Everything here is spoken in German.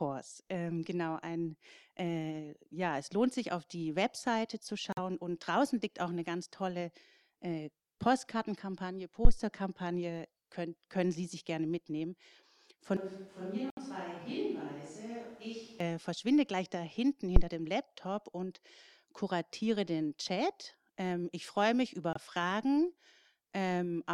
Discourse. Ähm, genau, ein, äh, ja, es lohnt sich auf die Webseite zu schauen und draußen liegt auch eine ganz tolle äh, Postkartenkampagne, Posterkampagne, können, können Sie sich gerne mitnehmen. Von, von mir noch zwei Hinweise. Ich äh, verschwinde gleich da hinten hinter dem Laptop und kuratiere den Chat. Ähm, ich freue mich über Fragen ähm,